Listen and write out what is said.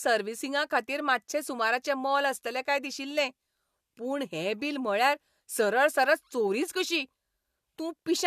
सर्विसींगाखातीर मातशें सुमाराचें मोल आसतलें काय दिशिल्लें, पूण हें बील म्हळ्यार सरळसरळ चोरीच कशी! तूं पिश्यांत